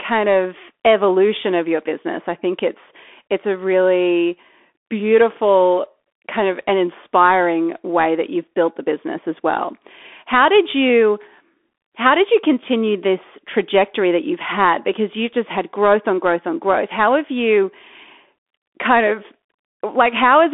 kind of evolution of your business i think it's it's a really beautiful kind of an inspiring way that you've built the business as well how did you how did you continue this trajectory that you've had? Because you've just had growth on growth on growth. How have you kind of like, how has